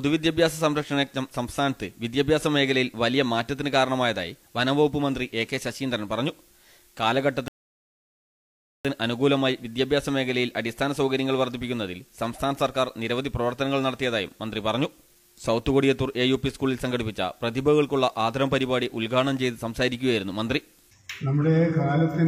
പൊതുവിദ്യാഭ്യാസ സംരക്ഷണ യജ്ഞം സംസ്ഥാനത്ത് വിദ്യാഭ്യാസ മേഖലയിൽ വലിയ മാറ്റത്തിന് കാരണമായതായി വനംവകുപ്പ് മന്ത്രി എ കെ ശശീന്ദ്രൻ പറഞ്ഞു കാലഘട്ടത്തിന് അനുകൂലമായി വിദ്യാഭ്യാസ മേഖലയിൽ അടിസ്ഥാന സൗകര്യങ്ങൾ വർദ്ധിപ്പിക്കുന്നതിൽ സംസ്ഥാന സർക്കാർ നിരവധി പ്രവർത്തനങ്ങൾ നടത്തിയതായും മന്ത്രി പറഞ്ഞു south Kodiyathur A U P സ്കൂളിൽ സംഘടിപ്പിച്ച പ്രതിഭകൾക്കുള്ള ആദരം പരിപാടി ഉദ്ഘാടനം ചെയ്ത് സംസാരിക്കുകയായിരുന്നു മന്ത്രി നമ്മുടെ കാലത്തിന്